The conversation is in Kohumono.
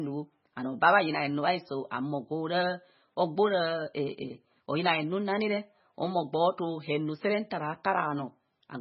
anuo bha noo baa yina enu biso bha humo gwo ogbo raa oyina henunu seere mo tuu henu sere nti kuara noo, ogbo